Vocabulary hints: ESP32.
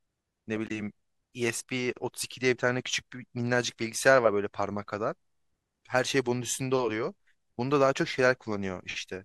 ne bileyim ESP32 diye bir tane küçük bir minnacık bilgisayar var böyle parmak kadar. Her şey bunun üstünde oluyor. Bunda daha çok şeyler kullanıyor işte.